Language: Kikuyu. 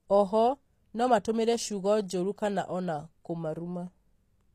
oho nomatũmĩre ciugo njũru kana ona kũmaruma.